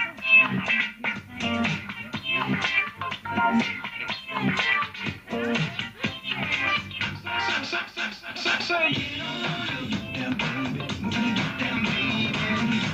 Hey!